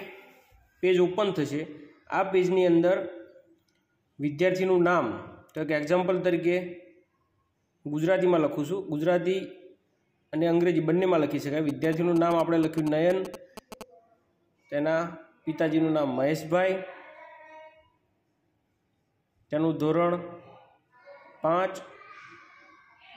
page open થશે આ પેજની અંદર વિદ્યાર્થીનું નામ તો કે એક્ઝામ્પલ તરીકે ગુજરાતીમાં લખું છું ગુજરાતી અને અંગ્રેજી બંનેમાં લખી શકાય વિદ્યાર્થીનું નામ આપણે લખ્યું નયન તેના પિતાજીનું નામ મહેશભાઈ તેનું ધોરણ પાંચ